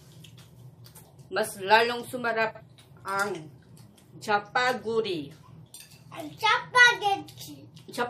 mas lalong sumarap ang chapaguri. Chapaguri